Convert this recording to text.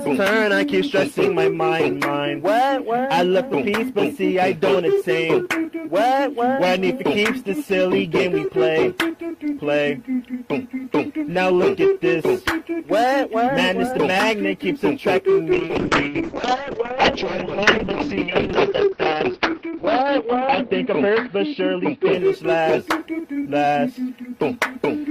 and turn, I keep stressing my mind, mind. What, what, I love the peace, but see I don't attain. What, what, when if it keeps the silly game we play, play. Now look at this. What, what, Madness the magnet keeps attracting me, me. What, what, I try to run, but see I'm not that fast. What, what, I think I'm first, but surely finish last, last.